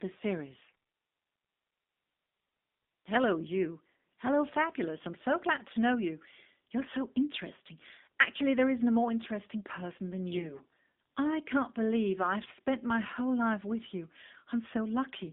the series. Hello, you. Hello, fabulous. I'm so glad to know you. You're so interesting. Actually, there isn't a more interesting person than you. I can't believe I've spent my whole life with you. I'm so lucky.